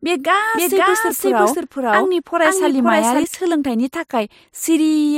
बे गासै बोसोरफोराव आंनि फरायसालिमायारि सोलोंथायनि थाखाय सिरियै